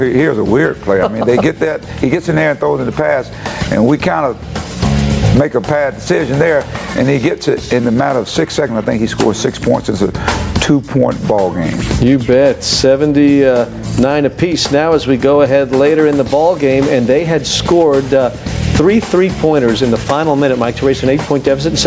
here's a weird play. I mean, they get that. He gets in there and throws in the pass, and we kind of make a bad decision there and he gets it in the matter of six seconds. I think he scores six points. It's a two-point ball game. You bet. 79 apiece now as we go ahead later in the ball game. And they had scored uh, three three-pointers in the final minute, Mike, to raise an eight-point deficit and